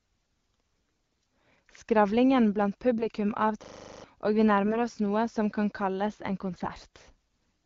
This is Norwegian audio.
Skravlingen blant publikum avtar, og vi nærmer oss noe som kan kalles en konsert.